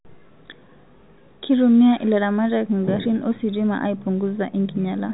Kitumia ilaramatak ngarin ositima aipunguza enkinyala